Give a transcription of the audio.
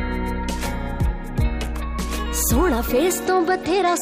ਸੋਹਣਾ ਫੇਸ ਤੋਂ ਬਥੇਰਾ